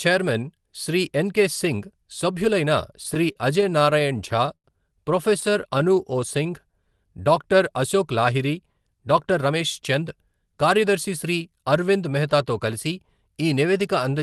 chairman Shri N K Singh సభ్యులైన Shri Ajay Narayan Jha, professor Anup Singh, doctor Ashok Lahiri, doctor Ramesh Chand, కార్యదర్శి శ్రీ అర్వింద్ మెహతాతో కలిసి ఈ నివేదిక